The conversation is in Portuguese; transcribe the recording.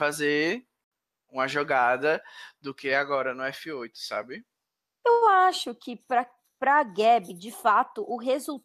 fazer uma jogada do que agora no F8, sabe? Eu acho que para para Gab, de fato, o